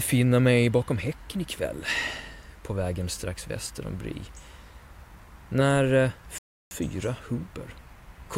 befinna mig bakom häcken ikväll på vägen strax väster om Bri när eh, fyra huber